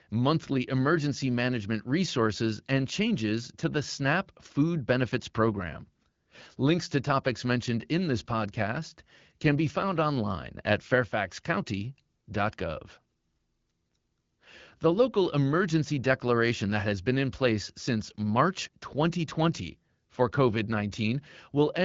monthly emergency management resources, and changes to the SNAP Food Benefits Program. Links to topics mentioned in this podcast can be found online at fairfaxcounty.gov. The local emergency declaration that has been in place since March 2020 for COVID 19 will